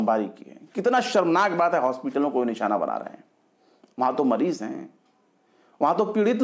बमबारी की है कितना शर्मनाक बात है हॉस्पिटलों को निशाना बना रहे हैं वहां तो मरीज हैं वहां तो पीड़ित